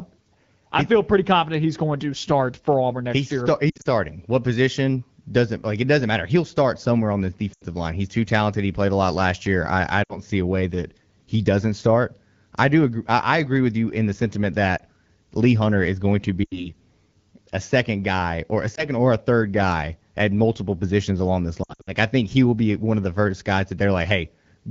up I feel pretty confident he's going to start for Auburn next he's year. Sta- he's starting. What position? Doesn't like it doesn't matter. He'll start somewhere on this defensive line. He's too talented. He played a lot last year. I, I don't see a way that he doesn't start. I do agree, I agree with you in the sentiment that Lee Hunter is going to be a second guy or a second or a third guy at multiple positions along this line. Like I think he will be one of the first guys that they're like, "Hey,